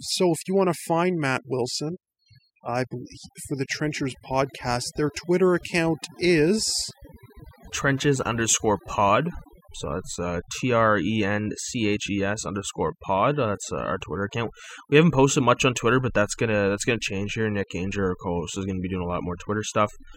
so. If you want to find Matt Wilson, I believe for the Trenchers podcast. Their Twitter account is Trenches underscore pod. So it's uh, T R E N C H E S underscore pod. Uh, that's uh, our Twitter account. We haven't posted much on Twitter, but that's gonna that's gonna change here. Nick Anger, our co-host, is gonna be doing a lot more Twitter stuff.